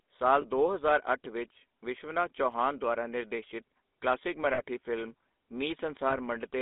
ਸਾਲ ਦੋ ਹਜ਼ਾਰ ਅੱਠ ਵਿੱਚ, ਵਿਸ਼ਵਨਾਥ ਚੌਹਾਨ ਦੁਆਰਾ ਨਿਰਦੇਸ਼ਿਤ ਕਲਾਸਿਕ ਮਰਾਠੀ ਫਿਲਮ 'ਮੀ ਸੰਸਾਰ ਮੰਡਤੇ'